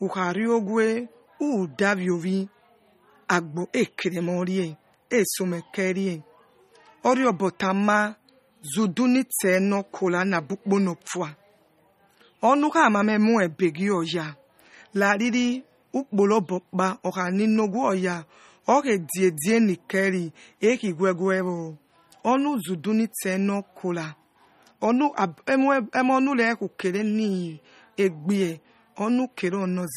Hkhariowe uda viowe agbor ekere mor rie esome kerie orior but ama zudunitse notorah nabu ukponofa onukha mame muebeh gioya rariri ukporogbo okpa okha nino woya okhe edge edge nikeri ekhiwewewor onu zudunitse nokora onu ab emoi emoh nure ukereniegbei onuke ronozeva